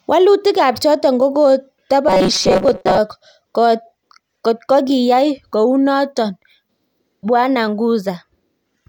Walutik ab choton ko kotabaisie kotak kot ko kiyai kounoton Bw Nguza